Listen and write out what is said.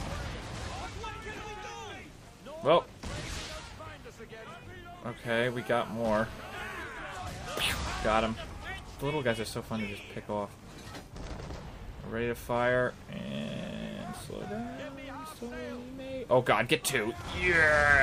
Well, Okay, we got more. Got him. The little guys are so fun to just pick off. Rate of fire and slow down. Oh god, get two.